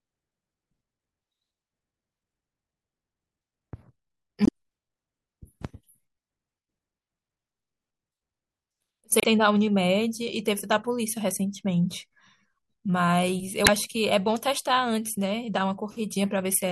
Sei tem da Unimed e teve da polícia recentemente. Mas eu acho que é bom testar antes, né? E dar uma corridinha pra ver se